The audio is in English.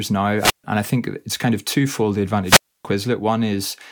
now, and, and I think it's kind of twofold the advantages Quizlet. One is